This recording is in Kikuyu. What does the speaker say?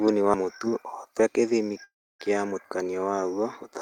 thabuni wa mũtu o ta ũria gĩthimi kĩa mũtukanio waguo